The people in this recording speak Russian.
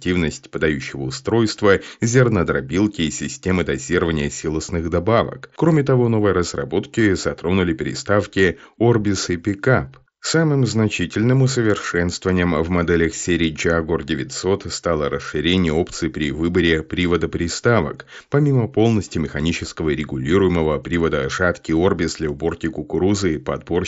эффективность подающего устройства, зернодробилки и системы дозирования силосных добавок. Кроме того, новые разработки затронули переставки Orbis и Pickup. Самым значительным усовершенствованием в моделях серии Jaguar 900 стало расширение опций при выборе привода приставок, помимо полностью механического регулируемого привода шатки Orbis для уборки кукурузы и подпорщика